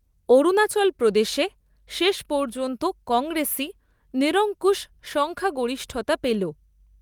অরুণাচল প্রদেশে শেষ পর্যন্ত কংগ্রেসই, নিরঙ্কুশ সংখ্যাগরিষ্ঠতা পেল।